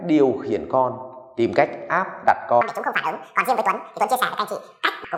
điều khiển con, tìm cách áp đặt con để chúng không phản ứng. Còn riêng với Tuấn thì Tuấn chia sẻ với các anh chị cách cùng